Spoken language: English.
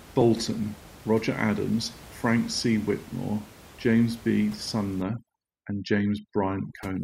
Bolton, Roger Adams, Frank C. Whitmore, James B. Sumner and James Bryant Conant.